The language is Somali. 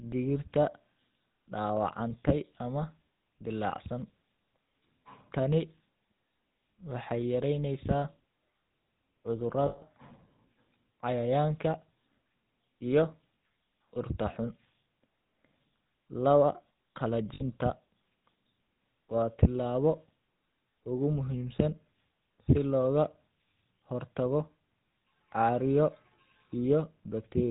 digirta dawacmate iyo dilacsan tani waxee yareynesa cudhuraada cayayanka iyo dirta xun lawa qalanjinta waa tilabo muhiim ah si lo hortago caryo iyo bacteria yada.